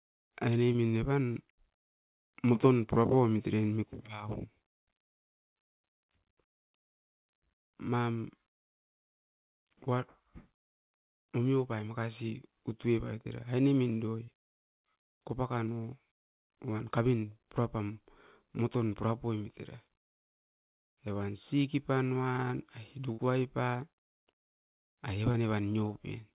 Ainemin evan moton pura pau omit erai miku pau o, mam wa dovi opaim makasi kutu evait era ainemin doi, kopa kano u uan kavin pura pam moton pura poimit era. Evan siki pan uan, ai dukuai pa, ai evan-evan nioupen,